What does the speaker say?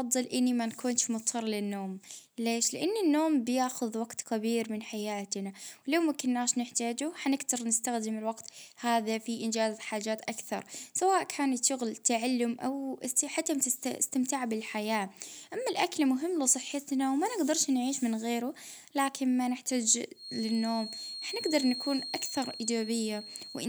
إني نكون مضطرة للأكل باش نوفر وجت وفلوس ونجدر نركز على